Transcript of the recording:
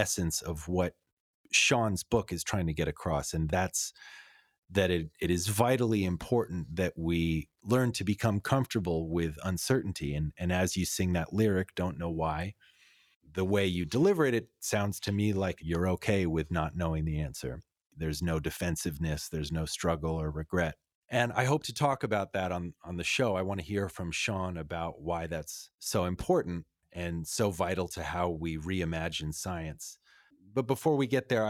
essence of what Shawn's book is trying to get across. And that's that it, it is vitally important that we learn to become comfortable with uncertainty. And, and as you sing that lyric, Don't Know Why, the way you deliver it, it sounds to me like you're okay with not knowing the answer. There's no defensiveness, there's no struggle or regret and I hope to talk about that on, on the show. I want to hear from Shawn about why that's so important and so vital to how we reimagine science. But before we get there,